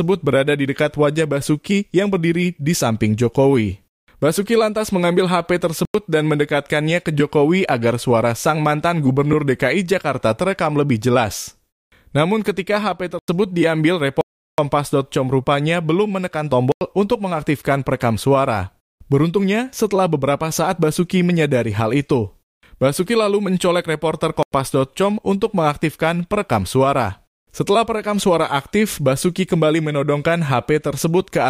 berada di dekat wajah Basuki yang berdiri di samping Jokowi. Basuki lantas mengambil HP tersebut dan mendekatkannya ke Jokowi agar suara sang mantan gubernur DKI Jakarta terekam lebih jelas. Namun ketika HP tersebut diambil, reporter Kompas.com rupanya belum menekan tombol untuk mengaktifkan perekam suara. Beruntungnya, setelah beberapa saat Basuki menyadari hal itu. Basuki lalu mencolek reporter Kompas.com untuk mengaktifkan perekam suara. Setelah perekam suara aktif, Basuki kembali menodongkan HP tersebut ke